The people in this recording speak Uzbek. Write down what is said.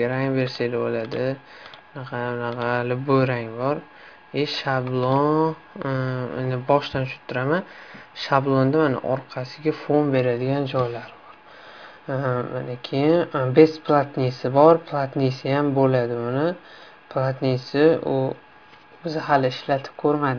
rang bersanglar bo'ladi unaqa bunaqali bu rang bor и e, shablon e, endi boshdan tushuntiraman shablonda mana orqasiga fon beradigan joylar bor mana keyin бесплатныйsi e, bor platnisi ham bo'ladi uni platnisi u biz hali ishlatib ko'rmadik